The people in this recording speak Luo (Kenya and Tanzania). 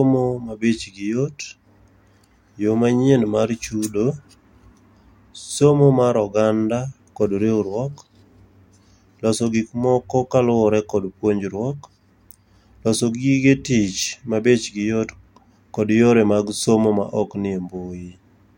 somo ma bechgi yot, yo manyien mar chudo, somo mar oganda kod riwruok, loso gik moko kaluwore kod puonjriuok. Loso gige tich mabechgi yot kod yore mag somo maok nie mbui.